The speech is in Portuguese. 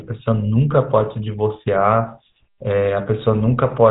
pessoa nunca pode se divorciar é, a pessoa nunca